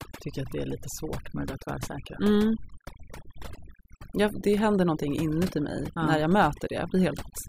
tycker att det är lite svårt med det där tvärsäkra. Jag, det händer någonting inuti mig ja. när jag möter det. Jag blir helt